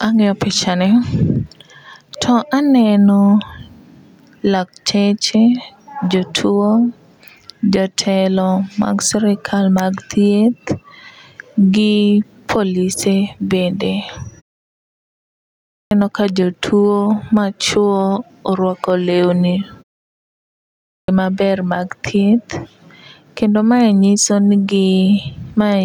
ang'iyo pichani to aneno lakteche, jotuo, jatelo mag sirkal mag thieth gi polise bende. aneno ka jotuo machuo orwako lewni maber mag thieth. Kendo mae